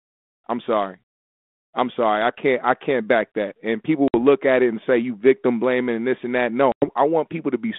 I'm sorry. I'm sorry. I can't I can't back that. And people will look at it and say you victim blaming and this and that. No, I want people to be